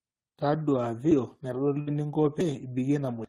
taduaa vedio naitodolu eninko ibikie ina